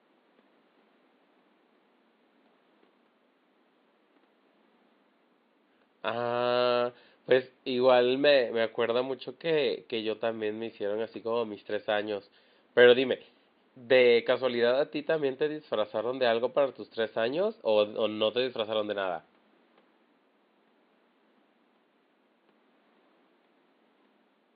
Ah, pues igual me, me acuerda mucho que, que yo también me hicieron así como mis tres años. Pero dime, ¿de casualidad a ti también te disfrazaron de algo para tus tres años o, o no te disfrazaron de nada?